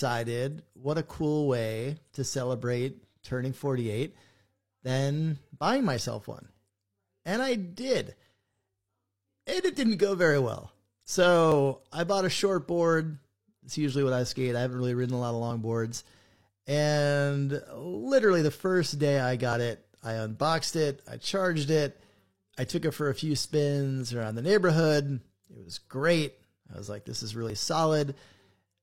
decided what a cool way to celebrate turning 48 than buying myself one. And I did. And it didn't go very well. So I bought a short board. It's usually what I skate. I haven't really ridden a lot of long boards. And literally the first day I got it, I unboxed it, I charged it, I took it for a few spins around the neighborhood. It was great. I was like, this is really solid.